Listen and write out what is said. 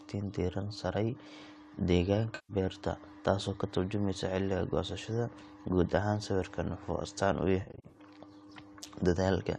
iftiin diiran saaray deegaanka beerta, taasoo ka tarjumaysa xilliga goosashada. Guud ahaan sawirkan wuxuu astaan u yahay dadaalka,